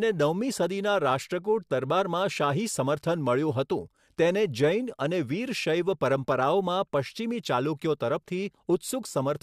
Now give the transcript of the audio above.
નવમી સદીના રાષ્ટ્રકુટ દરબારમાં શાહી સમર્થન મળ્યું હતું, તેને જૈન અને વીરશૈવ પરંપરાઓમાં પશ્ચિમી ચાલુક્યો તરફથી ઉત્સુક સમર્થન